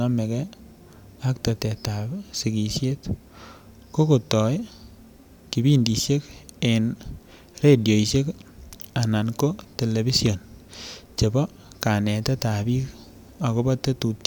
chenomege ak tetetab sigisiet ko kotoi kipindisiek en rediosiek anan ko telepision chebo kaneteab biik agobo